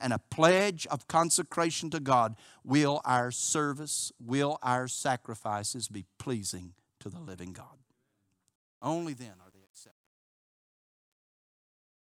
and a pledge of consecration to God, will our service, will our sacrifices be pleasing to the living God. Only then are they acceptable. So